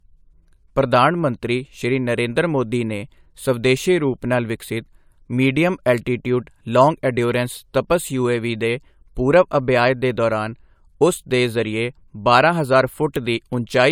ਪ੍ਰਧਾਨ ਮੰਤਰੀ, ਸ਼੍ਰੀ ਨਰੇਂਦਰ ਮੋਦੀ ਨੇ ਸਵਦੇਸ਼ੀ ਰੂਪ ਨਾਲ ਵਿਕਸਿਤ medium altitude long endurance Tapas UAV ਦੇ ਪੂਰਵ ਅਭਿਆਯ ਦੇ ਦੌਰਾਨ ਉਸ ਦੇ ਜ਼ਰੀਏ ਬਾਰਾਂ ਹਜ਼ਾਰ ਫੁੱਟ ਦੀ ਉੱਚਾਈ